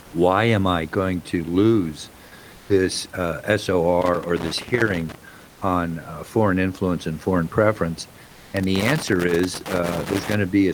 Why am I going to lose this uh, SOR or this hearing on uh, foreign influence and foreign preference? And the answer is uh, there's going to be a